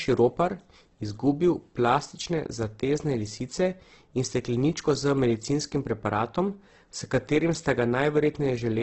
ropar izgubil plastične zatezne lisice in stekleničko z medicinskim preparatom, s katerim sta ga najverjetneje